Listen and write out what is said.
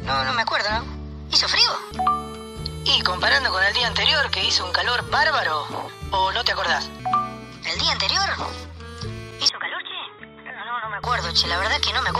No, no me acuerdo, ¿no? ¿Hizo frío? Y comparando con el día anterior que hizo un calor bárbaro, ¿o no te acordás? ¿El día anterior? ¿Hizo calor, che? No, no, no me acuerdo, che, la verdad que no me